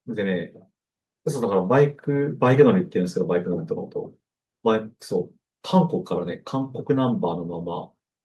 でね、そう、だからバイク、バイク乗りって言うんですけど、バイク乗りとかのこと。バイク、そう、韓国からね、韓国ナンバーのまま、